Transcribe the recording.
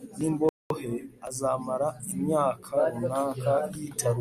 n imbohe Azamara imyaka runaka yitaruye